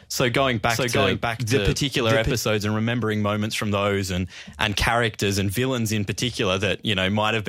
So going back to the particular episodes and remembering moments from those, and and characters and villains in particular that you know might have